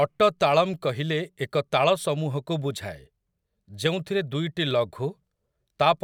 ଅଟ ତାଳମ୍ କହିଲେ ଏକ ତାଳସମୂହକୁ ବୁଝାଏ, ଯେଉଁଥିରେ ଦୁଇଟି ଲଘୁ, ତା'